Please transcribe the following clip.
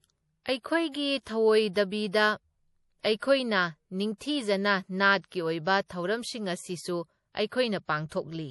ꯑꯩꯈꯣꯏꯒꯤ ꯊꯧꯑꯣꯏꯗꯕꯤꯗ ꯑꯩꯈꯣꯏꯅ ꯅꯤꯡꯊꯤꯖꯅ ꯅꯥꯠꯀꯤ ꯑꯣꯏꯕ ꯊꯧꯔꯝꯁꯤꯡ ꯑꯁꯤꯁꯨ ꯑꯩꯈꯣꯏꯅ ꯄꯥꯡꯊꯣꯛꯂꯤ꯫